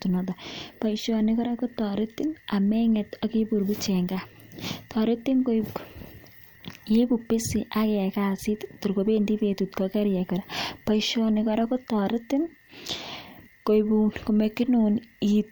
butunotet baishoni koraa kotaretin amenget agibur Buch en gaa tareti iiku busy akiyai kasit en betut kokoriyai koraa baishoni koraa korktaretin koibun anan komekenun